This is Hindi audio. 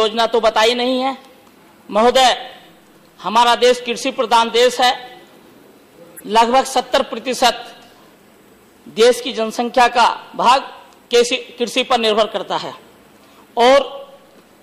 योजना तो बताई नहीं है महोदय हमारा देश कृषि प्रधान देश है लगभग सत्तर प्रतिशत देश की जनसंख्या का भाग कृषि पर निर्भर करता है और